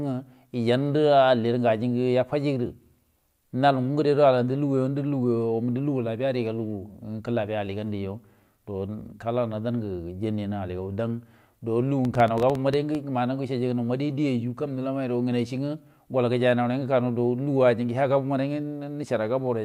ngwə yəjau də alli rəngə, ajingə yafaji gərə na’al ngungəde guro handə lugu wummu lugu labiyari, lugu kəllabiya aligandi yo do kala’a dan gə do janni’an alligaw, dow lugu ngə ka naw gabow maday ngwə gəmanaw gəcəa jagənaw maday dieyyu, gurao ngaciengwə gol gəjaynawran gəlla naw dow lugu ajingə nya gabow maday ngwə nəcerra gabao rayan